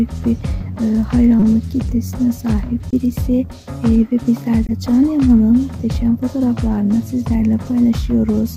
bir e, hayranlık kitlesine sahip birisi e, ve bizler de Can Yaman'ın muhteşem fotoğraflarını sizlerle paylaşıyoruz.